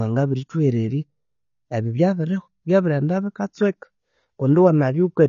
abirithuhererya ebyo byabiriho byabiriyenda bikatsweka. Kundi wanabya